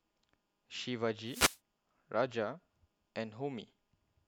Shivaji Raja and Homi